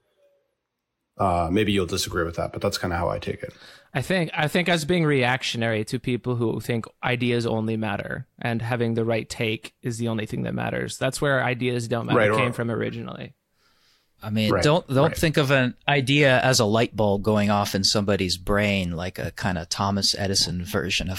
Uh, maybe you'll disagree with that, but that's kind of how I take it. I think I think as being reactionary to people who think ideas only matter and having the right take is the only thing that matters. That's where ideas don't matter right, came from originally. I mean, right, don't don't right. think of an idea as a light bulb going off in somebody's brain, like a kind of Thomas Edison version of